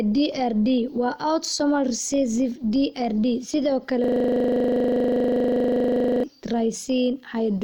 DRD waa autosomal recessive DRD, sidoo kale tyrosine